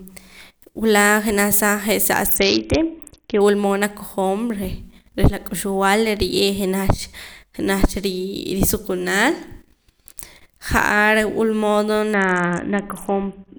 wula jenaj sa je' sa aciete ke wulmood nakojom reh reh la k'uxb'al reh riye' jenaj cha jenaj cha ri riisuqunaal ja'ar wulmood naa nakojom